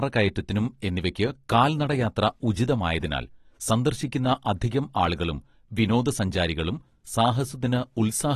പാറകയറ്റത്തിനും എന്നിവയ്ക്ക് കാൽ നടയാത്ര ഉചിതമായതിനാൽ സന്ദർശിക്കുന്ന അധികം ആളുകളും വിനോദ സഞ്ചാരികളും സാഹസത്തിന്